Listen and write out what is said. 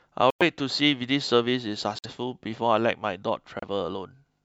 I'll wait to see if this service is successful before I let my dog travel alone